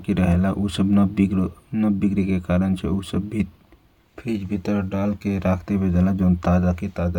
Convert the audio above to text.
रहेला तौन खाना नविर्गे के खातीर उसब फ्रीज भितर डालके ताजा की ताजा